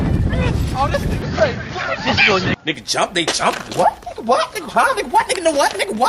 Oh, this nigga crazy. nigga. Nigga jumped. They jumped. What? Nigga, what? Nigga, how? Nigga, what? Nigga, no what? Nigga, what?